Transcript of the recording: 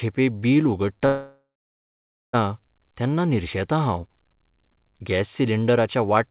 खेपे बील उगडटां तेन्ना निरशेतां हांव. गॅस सिलिंडराच्या वाडट्या